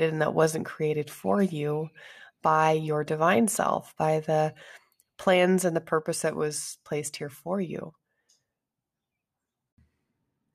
and that wasn't created for you by your divine self by the plans and the purpose that was placed here for you